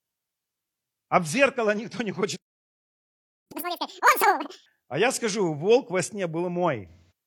А в зеркало никто не хочет посмотреть, сказать «Он Саул!» А я скажу, волк во сне был мой.